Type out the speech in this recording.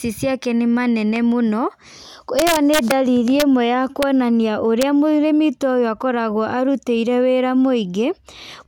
nĩ manene mũno, ĩyo nĩ ndariri ĩmwe ya ũrĩa kwonania atĩ mũrĩmi ũyũ akoragwo arutĩire mawĩra maingĩ,